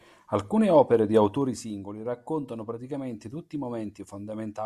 Alcune opere di autori singoli raccontano praticamente tutti i momenti fondamentali